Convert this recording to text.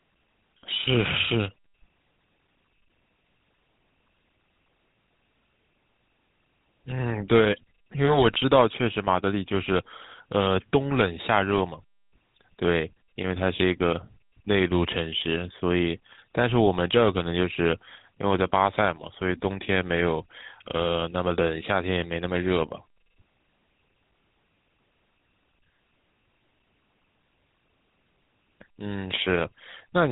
是是，嗯，对，因为我知道确实马德里就是，呃，冬冷夏热嘛，对，因为它是一个内陆城市，所以，但是我们这儿可能就是因为我在巴塞嘛，所以冬天没有，呃，那么冷，夏天也没那么热吧。嗯，是。那